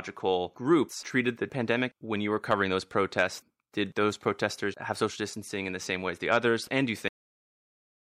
ideological groups treated the pandemic when you were covering those protests. Did those protesters have social distancing in the same way as the others? And do you think